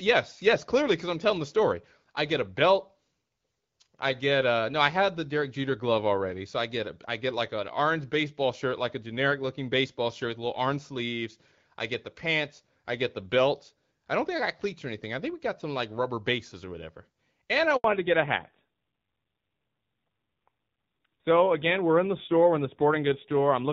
Yes, yes, clearly because I'm telling the story. I get a belt. I get uh no, I had the Derek Jeter glove already, so I get a, I get like an orange baseball shirt, like a generic looking baseball shirt with little orange sleeves. I get the pants. I get the belt. I don't think I got cleats or anything. I think we got some like rubber bases or whatever. And I wanted to get a hat. So again, we're in the store, we're in the sporting goods store. I'm